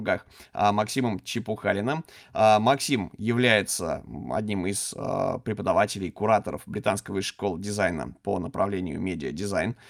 кругах, а, Максимом Чепухалиным. Максим является одним из преподавателей, кураторов Британской высшей школы дизайна по направлению медиа-дизайн.